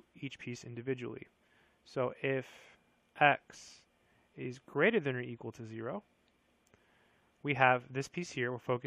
each piece individually. So if x is greater than or equal to 0, we have this piece here. We're focusing